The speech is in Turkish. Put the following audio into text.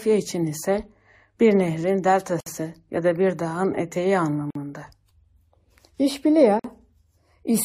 için ise bir nehrin deltası ya da bir dağın eteği anlamında. İşbiliya,